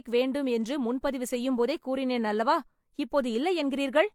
வேண்டும் என்று முன்பதிவு செய்யும்போதே கூறினேன் அல்லவா இப்போது இல்லை என்கிறீர்கள்